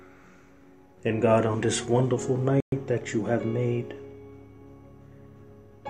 And God, on this wonderful night that you have made,